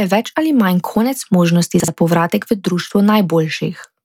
je več ali manj konec možnosti za povratek v društvo najboljših.